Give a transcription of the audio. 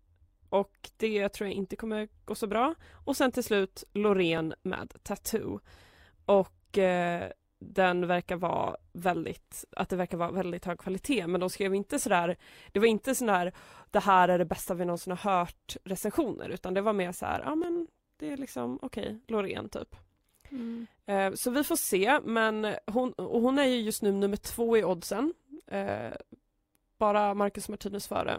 och det tror jag inte kommer gå så bra. Och sen till slut Loreen med Tattoo. Och eh, den verkar vara väldigt, att det verkar vara väldigt hög kvalitet men de skrev inte sådär, det var inte sådär det här är det bästa vi någonsin har hört recensioner utan det var mer såhär, ja ah, men det är liksom okej, okay, Loreen typ. Mm. Eh, så vi får se men hon, och hon är ju just nu nummer två i oddsen eh, bara Marcus Martinus före.